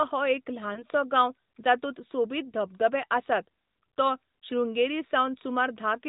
हो एक ल्हानसो गांव जातूंत सोबीत धबधबे आसात, तो शृंगेरीसावन सुमार धा